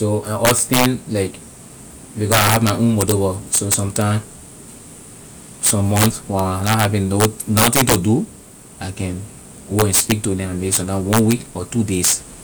problem come to anybody ley other person will rush and come when we hear say ley other person in so so and so problem we go